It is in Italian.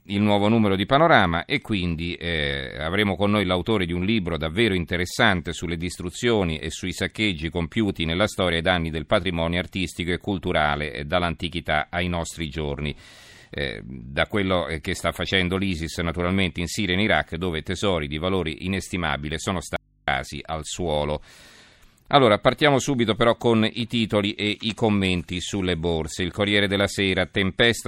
il nuovo numero di Panorama e quindi eh, avremo con noi l'autore di un libro davvero interessante sulle distruzioni e sui saccheggi compiuti nella storia ai danni del patrimonio artistico e culturale eh, dall'antichità ai nostri giorni. Eh, da quello eh, che sta facendo l'ISIS naturalmente in Siria e in Iraq, dove tesori di valori inestimabili sono stati rasi al suolo. Allora, partiamo subito però con i titoli e i commenti sulle borse. Il Corriere della Sera, tempesta